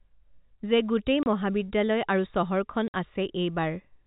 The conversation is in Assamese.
যে গোটেই মহাবিদ্যালয় আৰু চহৰখন আছে এইবাৰ